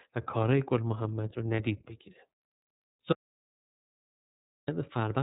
و کارای گل محمد رو ندید بگیره. فربخش